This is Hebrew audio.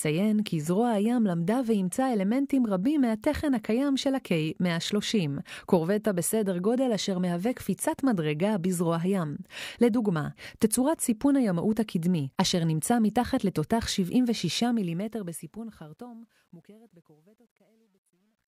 לציין כי זרוע הים למדה ואימצה אלמנטים רבים מהתכן הקיים של ה-K-130, קורבטה בסדר גודל אשר מהווה קפיצת מדרגה בזרוע הים. לדוגמה, תצורת סיפון הימאות הקדמי, אשר נמצא מתחת לתותח 76 מילימטר בסיפון חרטום, מוכרת בקורבטות כאלו בציים